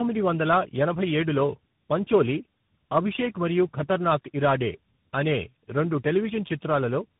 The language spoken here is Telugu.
వందల ఎనభై ఏడులో, పంచోలి అభిషేక్ మరియు ఖతర్నాక్ ఇరాడే అనే రెండు టెలివిజన్ చిత్రాలలో